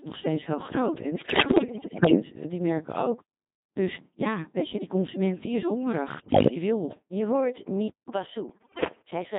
nog steeds heel groot. En dat weten die mensen, eh, die merken ook. Dus ja, weet je, die consument die is hongerig, die, die wil. Je hoort Michou Bassou. Zij